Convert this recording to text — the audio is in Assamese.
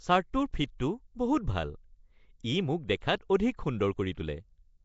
চাৰ্টটোৰ ফিটটো বহুত ভাল। ই মোক দেখাত অধিক সুন্দৰ কৰি তোলে।